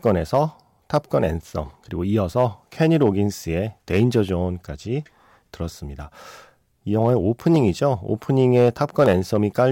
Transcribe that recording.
탑건에서 탑건 앤썸 그리고 이어서 케니 로긴스의 데인저 존까지 들었습니다. 이 영화의 오프닝이죠. 오프닝에 탑건 앤썸이